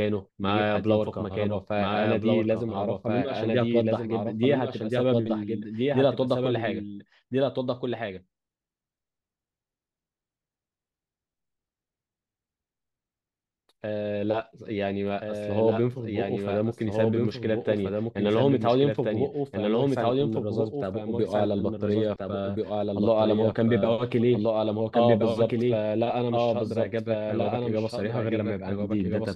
بيجيب حد ينفخ مكانه معاه بلاور كهرباء فانا دي لازم اعرفها منه عشان دي هتوضح جدا دي هتبقى سبب ال... دي اللي هتوضح كل حاجة آه لا يعني ما- اصل هو بينفخ ببقه فده ممكن يسبب مشكله تانية يعني لو هو متعود ينفخ ببقه فمثلا الرذاذ بتاع بقه بيقع على البطاريه فالله اعلم هو كان بيبقى واكل ايه اه بالظبط فلا انا مش هقدر اجابك اجاوبك اجابه